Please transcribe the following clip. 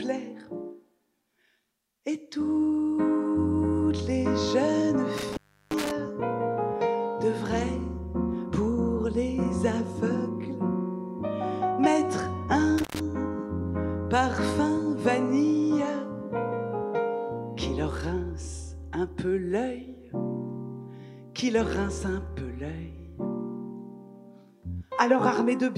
plaire et toutes les jeunes devraient, pour les aveugles, mettre un parfum vanille qui leur rince un peu l'œil, qui leur rince un peu l'œil. Alors armées de